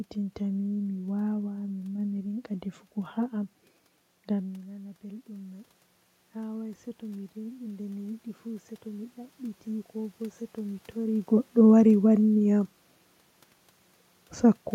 woni ton wawan hunde feere wurta nawna mi malla hulnami.